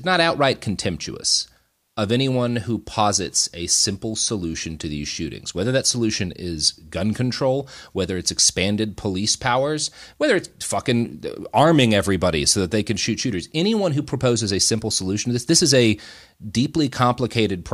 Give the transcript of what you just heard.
not outright contemptuous, of anyone who posits a simple solution to these shootings, whether that solution is gun control, whether it's expanded police powers, whether it's fucking arming everybody so that they can shoot shooters. Anyone who proposes a simple solution to this, this is a deeply complicated